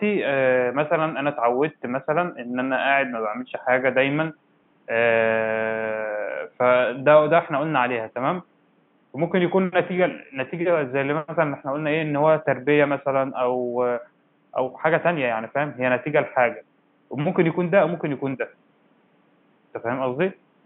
آه، مثلا انا اتعودت مثلا ان انا قاعد ما بعملش حاجة دايما آه، فده ده احنا قلنا عليها تمام وممكن يكون نتيجة نتيجة زي اللي مثلا احنا قلنا ايه ان هو تربية مثلا او او حاجة تانية يعني فاهم هي نتيجة لحاجة وممكن يكون ده وممكن يكون ده انت فاهم قصدي؟